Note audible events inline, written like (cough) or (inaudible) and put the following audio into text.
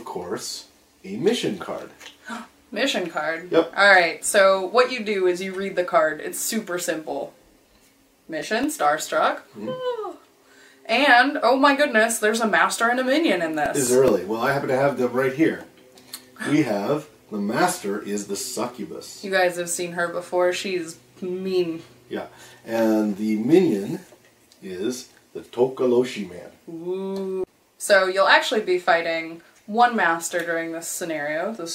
course, a mission card. (gasps) mission card? Yep. Alright, so what you do is you read the card. It's super simple. Mission, Starstruck. Mm -hmm. (gasps) And, oh my goodness, there's a master and a minion in this. Is really Well, I happen to have them right here. We have the master is the succubus. You guys have seen her before. She's mean. Yeah. And the minion is the Tokoloshe man. Ooh. So you'll actually be fighting one master during this scenario, this